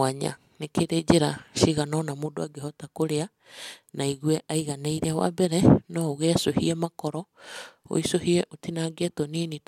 mwanya. Nĩ kĩrĩ njĩra cigana ũna mũndũ angĩhota kũrĩa na aigue aiganĩire . Wa mbere no ũgĩecũhie makoro, wecũhie ũtinangĩe tũnini